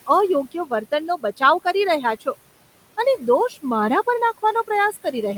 અયોગ્ય વર્તનનો બચાવ કરી રહ્યાં છો અને દોષ મારા પર નાખવાનો પ્રયાસ કરી